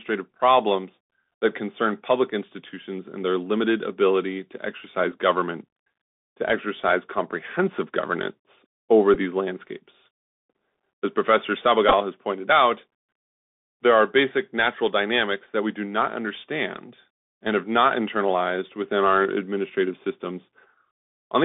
administrative problems that concern public institutions and their limited ability to exercise government, to exercise comprehensive governance over these landscapes as Professor Sabogal has pointed out, there are basic natural dynamics that we do not understand and have not internalized within our administrative systems. On the